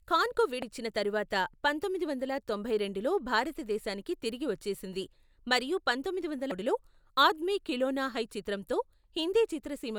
ఖాన్కు ఇచ్చిన తరువాత ,పంతొమ్మిది వందల తొంభై రెండులో భారతదేశానికి తిరిగి వచ్చేసింది మరియు పంతొమ్మిది వందల మూడులో, ఆద్మీ ఖిలోనా హై చిత్రంతో హిందీ చిత్రసీమలోకి